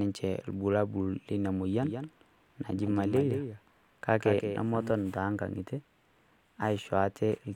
ninche irbulabul le Ina moyian naji Malaria kake nemeton taa too inkang'itie aisho aate